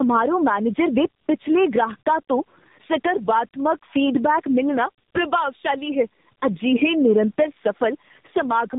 ਸਮਾਰੋਹ ਮੈਨੇਜਰ ਦੇ ਪਿਛਲੇ ਗ੍ਰਾਹਕਾਂ ਤੋਂ ਸਕਰਵਾਤਮਕ ਫੀਡਬੈਕ ਮਿਲਣਾ ਪ੍ਰਭਾਵਸ਼ਾਲੀ ਹੈ। ਅਜਿਹੇ ਨਿਰੰਤਰ ਸਫ਼ਲ ਸਮਾਗਮਾਂ